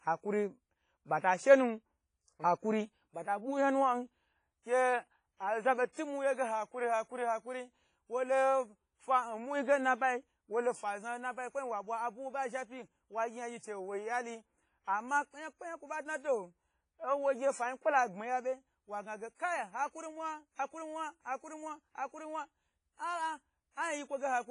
hakuri, hakuri ba ta shenu hakuri ba ta bu yan nuwa gye za bo tu muye ge hakuri hakuri hakuri wo loo fa muyi ge nabayi wolo fa za nabayi kpeyi wa bwa abu wo ba zha pye wa gyi yangyi chei nwo nyaliyi ami kpe kpeyan kwo ba dna do wogye fayinkwo lagbmi ya be wa gna ge kai hakuri wan hakuri wan hakuri wan a a ayi kwo ge hakuri